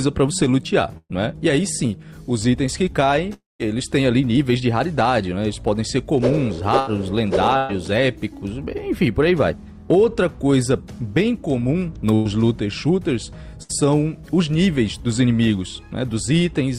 para você lutear, né? E aí sim, os itens que caem, eles têm ali níveis de raridade, né? Eles podem ser comuns, raros, lendários, épicos, enfim, por aí vai. Outra coisa bem comum nos looter shooters são os níveis dos inimigos, né? Dos itens